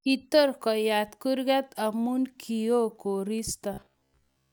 kitur kuyat kurget amu kioo koristo